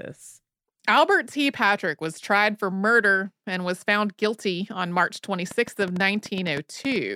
Texas. Albert T. Patrick was tried for murder and was found guilty on March 26th of 1902.